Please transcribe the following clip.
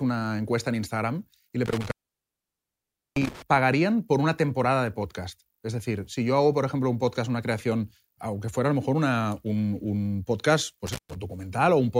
una encuesta en Instagram y le pagarían por una temporada de podcast. Es decir, si yo hago, por ejemplo, un podcast, una creación aunque fuera a lo mejor una, un, podcast, pues documental o un